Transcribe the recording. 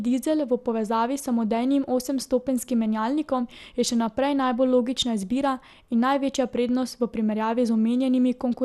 dizel v povezavi s samodejnim osemstopenjskim menjalnikom je še naprej najbolj logična izbira in največja prednost v primerjavi z omenjenimi